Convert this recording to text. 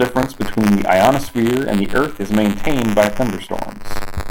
difference between the ionosphere and the Earth is maintained by thunderstorms.